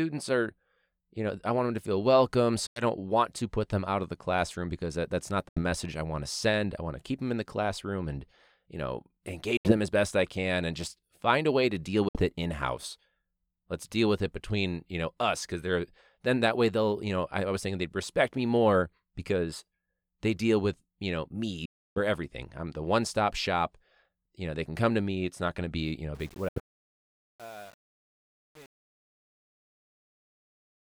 students are you know, I want them to feel welcome. So don't want to put them out of the classroom because that, that's not the message I want to send. I want to keep them in the classroom and, you know, engage them as best I can and just find a way to deal it in house. Let's deal with it between, you know, us because they're, then that way they'll, you know, I, I was saying they'd respect me more because they deal with, you know, me for everything. I'm the one stop shop. You know, they can come to me. It's not going to be, you know, big, whatever. Uh, didn't work the first year.